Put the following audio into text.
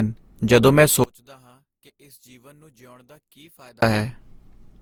ਹਨ ਜਦੋਂ ਮੈਂ ਸੋਚਦਾ ਹਾਂ ਕਿ ਇਸ ਜੀਵਨ ਨੂੰ ਜੀਉਣ ਦਾ ਕੀ ਫਾਇਦਾ ਹੈ?